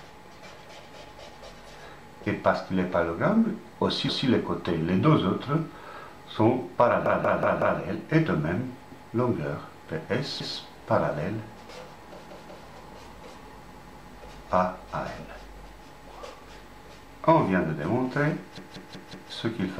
et parce qu'il est aussi les côtés, les deux autres, sont parallèles et de même longueur PS parallèle à AN. On vient de démontrer ce qu'il